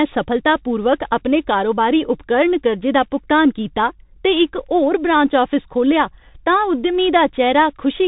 सफलतापूर्वक अपने कारोबारी उपकरण कर्जे दा भुगतान कीता ते इक होर ब्रांच आफिस खोह्लेआ तां उद्यमी दा चेह्रा खुशी